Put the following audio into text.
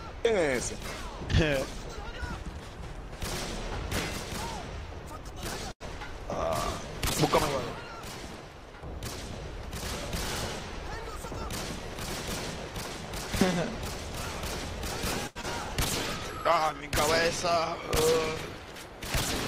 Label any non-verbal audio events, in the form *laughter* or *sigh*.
¿Quién es ese? uh, búscame *laughs* Ah, mi cabeza. Uh.